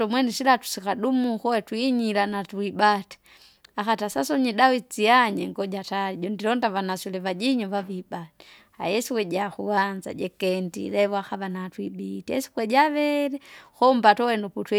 umwene isilatu sikadumu ukwetu twinyira natwibate, akata sasa unyedawa itsianye ngoja tari jondilonda avana sulevajinyo vavibade. Aisiku ijingi ijakuanza jikendilevo akava natwibite isiku ijavili, kumba atuwe nuputwijovi